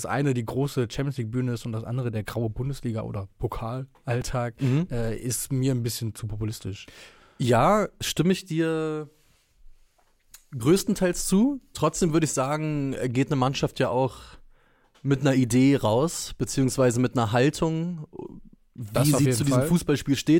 eine die große Champions League Bühne ist und das andere der graue Bundesliga oder Pokalalltag, mhm. äh, ist mir ein bisschen zu populistisch. Ja, stimme ich dir größtenteils zu. Trotzdem würde ich sagen, geht eine Mannschaft ja auch mit einer Idee raus, beziehungsweise mit einer Haltung, wie sie zu diesem Fall. Fußballspiel steht.